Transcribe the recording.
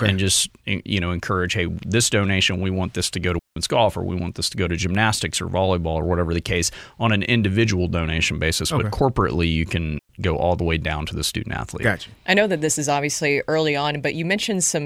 and just you know encourage, hey, this donation we want this to go to women's golf or we want this to go to gymnastics or volleyball or whatever the case on an individual donation basis. Okay. But corporately, you can go all the way down to the student athlete. Gotcha. I know that this is obviously early on, but you mentioned some